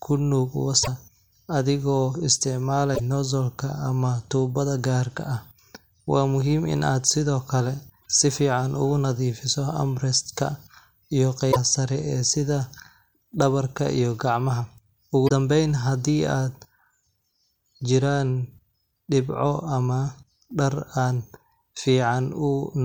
ku nuug wasakhda adigoo isticmaalaya nozzle ga ama tuubbada gaarka ah. Waa muhiim in aad sidoo kale si fiican ugu nadiifiso armrests ka iyo qeybaha sare ee sida dhabarka iyo gacmaha. Ugu dambeyn, haddii ay jiraan dhibco ama dhar aan si fiican u